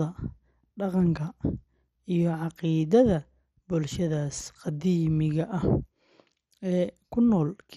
dhaqanka, iyo caqiidada bulshadaas qadiimiga ah ee ku nool